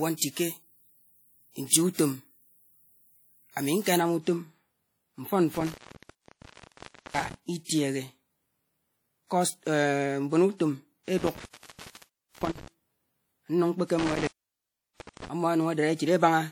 ntíké ntié ùtòm ámì ñkénám ùtòm mfón mfón ítiéhé cos mbòn ùtòm ánuñ mkpéké ámmó énùñ édád échid ébáñá